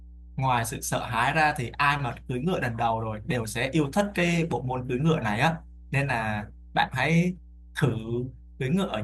ngoài sự sợ hãi ra thì ai mà cưỡi ngựa lần đầu rồi đều sẽ yêu thích cái bộ môn cưỡi ngựa này á nên là bạn hãy thử cưỡi ngựa ở